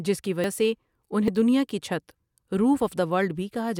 جس کی وجہ سے انہیں دنیا کی چھت روف ایف ڈاہ وولڈھ بھی کہا